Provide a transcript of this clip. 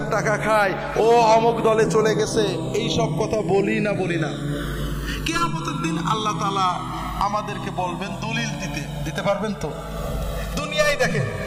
টাকা খায় ও অমক দলে চলে গেছে এই সব কথা বলি না বলি না কেয়ামতের দিন আল্লাহ তালা আমাদেরকে বলবেন দলিল দিতে দিতে পারবেন তো দুনিয়ায় দেখেন